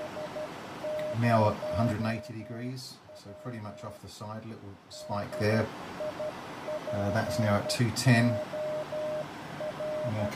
now at 180 degrees so pretty much off the side little spike there uh, that's now at 210 now